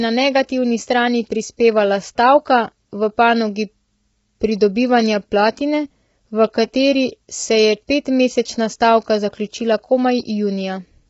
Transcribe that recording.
na negativni strani prispevala stavka v panogi pridobivanja platine, v katerem se je petmesečna stavka zaključila komaj junija.